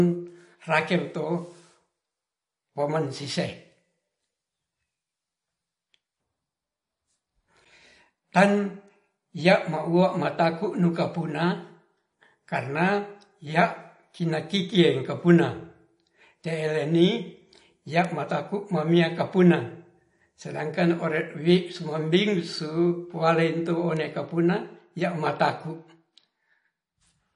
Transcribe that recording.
rakirtoo pomen sisey tan yee mokuwo mataku nukepurna karna yaa kinarkikie nakapurna teleni yaku mataku momia kapurna sedangkan ore wi suembing se puale tuune kapurna ya mataku.